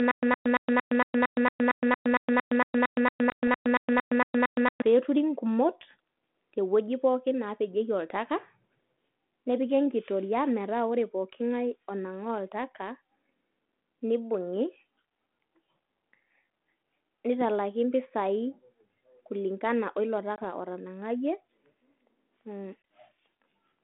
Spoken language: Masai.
pee eturi nkumot tewuoji pookin napejieki oltaka nepiki enkitoria metaa ore pooki ng'ae onang'aa oltaka nibung'i nitalaki mpisaai kulingana oilo taka otanang'ayie.